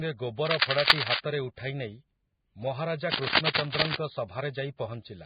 ଗୋବର ଫଡ଼ାଟି ହାତରେ ଉଠାଇ ନେଇ ମହାରାଜା କୃଷ୍ଣଚନ୍ଦ୍ରଙ୍କ ସଭାରେ ଯାଇ ପହଁଚିଲା